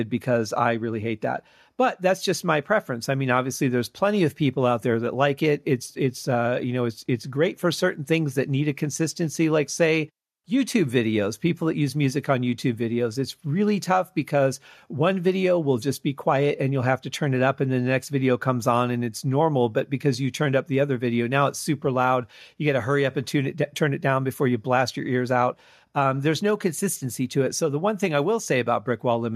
because I really hate that. But that's just my preference. I mean, obviously, there's plenty of people out there that like it. It's it's uh, you know it's it's great for certain things that need a consistency, like say YouTube videos, people that use music on YouTube videos. It's really tough because one video will just be quiet and you'll have to turn it up, and then the next video comes on and it's normal. But because you turned up the other video, now it's super loud. You got to hurry up and tune it, turn it down before you blast your ears out. Um, there's no consistency to it. So the one thing I will say about brick wall